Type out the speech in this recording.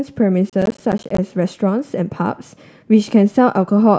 premises such as restaurants and pubs which can sell alcohol